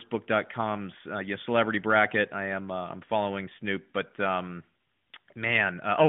BovadaSportsbook.com's uh, yeah, celebrity bracket. I am uh, I'm following Snoop, but. Um, Man, uh, oh,